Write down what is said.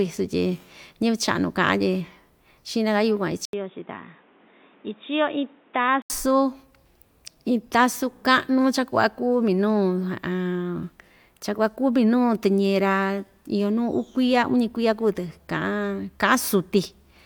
kui sutyi ñɨvɨ cha'nu ka'an tyi xi'na‑ka yukuan ichiyo‑chi ta ichiyo iin tasu iin tasu ka'nu cha kua'a kuu minuu cha kua'a kuu minu tɨñera iyo nuu uu kuiya, uñi kuiya kuu‑tɨ ka'an ka'an suti